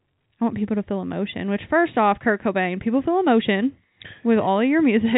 I want people to feel emotion." Which first off, Kurt Cobain, people feel emotion with all your music.